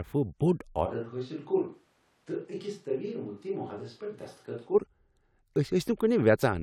طرفہٕ بوڈ آرڈر حٲصل کوٚر تہٕ أکس طویل مدتی معاہدس پٮ۪ٹھ دستخط کوٚر أسۍ ٲسۍ نہٕ کُنہ وٮ۪ژان۔